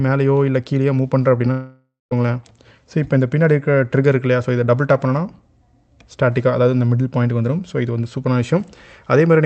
மேலேயோ இல்லை கீழேயோ மூவ் பண்ணுறேன் அப்படின்னா வச்சுக்கோங்களேன் ஸோ இப்போ இந்த பின்னாடி இருக்கிற ட்ரிகர் இருக்கு இல்லையா ஸோ இதை டபுள் டேப் பண்ணனா ஸ்டாட்டிக்காக அதாவது இந்த மிடில் பாயிண்ட்டுக்கு வந்துடும் ஸோ இது வந்து சூப்பரான விஷயம் அதே மாதிரி